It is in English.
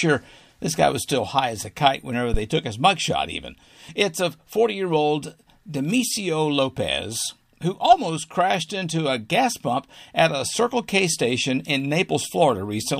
sure this guy was still high as a kite whenever they took his mugshot. Even it's a 40-year-old Demisio Lopez who almost crashed into a gas pump at a Circle K station in Naples, Florida recently,